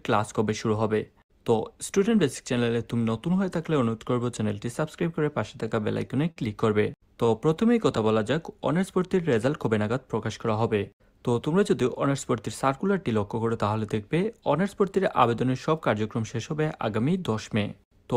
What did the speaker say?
class কবে শুরু হবে তো স্টুডেন্ট বেসিক চ্যানেলে তুমি নতুন হয়ে থাকলে অনুরোধ করবো চ্যানেলটি সাবস্ক্রাইব করে পাশে থাকা বেলাইকনে ক্লিক করবে তো প্রথমেই কথা বলা যাক অনার্স ভর্তির রেজাল্ট কবে নাগাদ প্রকাশ করা হবে তো তোমরা যদি অনার্স ভর্তির সার্কুলারটি লক্ষ্য করো তাহলে দেখবে অনার্স ভর্তির আবেদনের সব কার্যক্রম শেষ হবে আগামী দশ মে তো